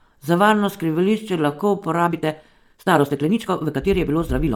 Za varno skrivališče lahko uporabite staro stekleničko, v kateri je bilo zdravilo.